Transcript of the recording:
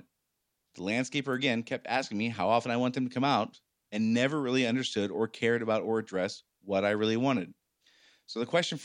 it. The landscaper again kept asking me how often I want them to come out and never really understood or cared about or addressed what I really wanted. So the question for